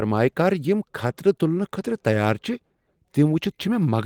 سرمایہ کار یم خطرٕ تلنہٕ خٲطرٕ تیار چھ تم وٕچھتھ چھ